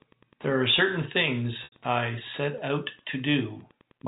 "There are certain things I set out to do,"